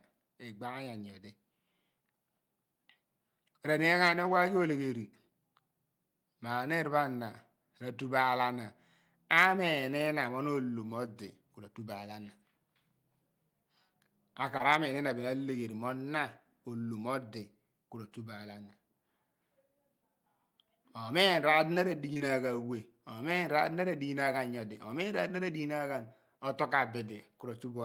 igaanyan nyodi ku re nighe ghaani owaghi ole gheri ma aniir pho ana ra tu bo aal ana amiin ina mo na olom odi ku ra tu bo aal ana akaar amiin ina bin alegheri mo na olom odi ku ratu bo aal ana omiin raar di na ra dighinaan ghan we omiin raar di na dighinaan ghan nyodi omiin yaar di na ra dighinaan oto ka bid ku ra tu bo